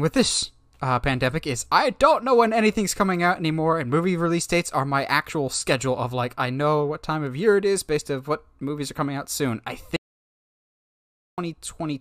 with this uh, pandemic is I don't know when anything's coming out anymore, and movie release dates are my actual schedule of like I know what time of year it is based of what movies are coming out soon. I think 2022.